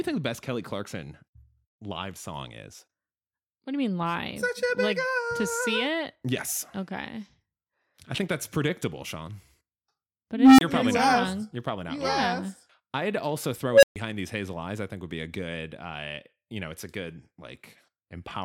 think the best Kelly Clarkson live song is? What do you mean live? like to see it? Yes. Okay. I think that's predictable, Sean. But, you're probably not. Wrong. You're probably not wrong. I'd also throw behind these hazel eyes. I think would be a good, uh, you know, it's a good like